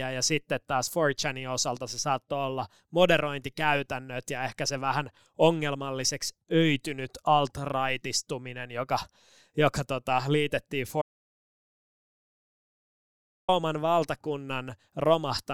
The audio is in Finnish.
ja sitten taas 4 osalta se saattoi olla moderointikäytännöt ja ehkä se vähän ongelmalliseksi öitynyt alt-rightistuminen, joka, joka tota, liitettiin Rooman valtakunnan romahtaminen,